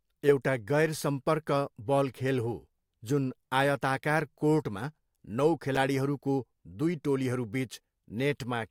एउटा गैरसम्पर्क बल खेल हो जुन आयताकार कोर्टमा नौ खेलाडीहरूको दुई टोलीहरूबिच नेटमा